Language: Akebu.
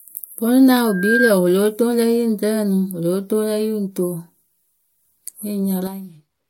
Vǝ ŋ naa wɨ kpii lǝ̈ wɨ lóo toŋ lǝ yɨ ŋ rǝǝnɨ wɨ lóo toŋ lǝ yɨ ŋ to yɨ ŋ nya la ŋ nyɩŋ.